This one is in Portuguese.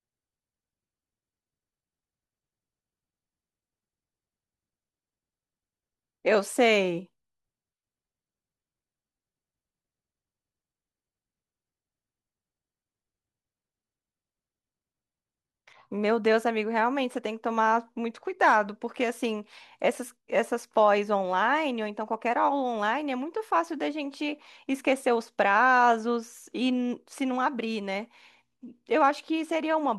Eu sei. Meu Deus, amigo, realmente você tem que tomar muito cuidado, porque assim, essas, essas pós online, ou então qualquer aula online, é muito fácil da gente esquecer os prazos e n- se não abrir, né? Eu acho que seria uma